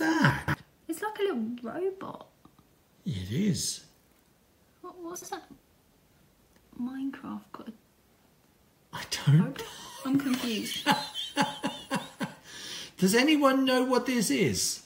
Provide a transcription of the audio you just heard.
that? It's like a little robot. It is. What was that? Minecraft got a... I don't. I'm confused. Does anyone know what this is?